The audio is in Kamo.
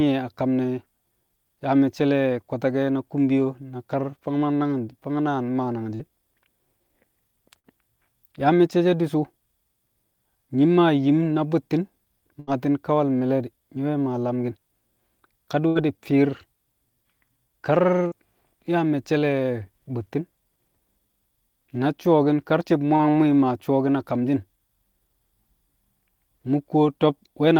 nyi̱ye̱ a kam ne̱ ya me̱cce̱ le̱ kwatake̱ na kumyo bu̱ kar fang mang nang fang nang maa nangji̱ e̱. Yaa me̱cce̱ she̱ di̱ su̱u̱ nyi̱ maa yim na bu̱tti̱n maati̱n kaa we̱l mi̱le̱ di̱ nyi̱ we̱ maa lamki̱n. Kadi̱we̱di̱ fi̱i̱r kar yaa me̱cce̱ le̱ bu̱tti̱n, na su̱wo̱ki̱n karci̱b mu̱ yang mmwi̱i̱ maa su̱wo̱ki̱n a kamshi̱n, mu̱ nkuwo to̱b we̱ na